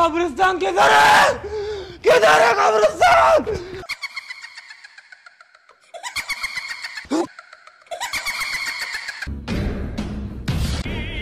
कब्रिस्तान किधर है किधर है कब्रिस्तान